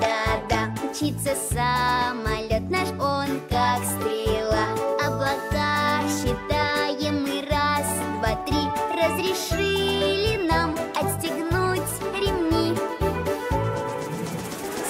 да-да-да, учиться самолет.